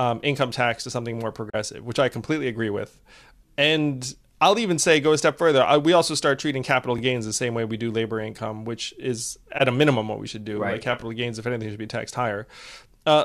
um, income tax to something more progressive, which I completely agree with. And I'll even say go a step further. I, we also start treating capital gains the same way we do labor income, which is at a minimum what we should do. Right. Like capital gains, if anything, should be taxed higher. Uh,